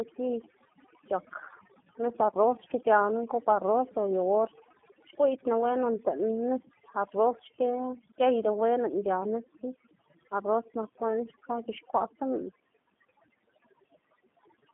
lo gi c̲h̲ak nis arroz xki c̲h̲aná nkob arroz o yu or xgwiꞌydnu wen noꞌnda nis arrox xki c̲h̲eydu wen lëꞌná c̲h̲a nis knu, arroz nak guꞌn xka c̲h̲ixkwaꞌsaná.